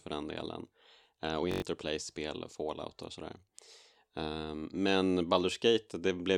för den delen. Och Interplay-spel, Fallout och sådär. Ehm, men Baldur's Gate, det blev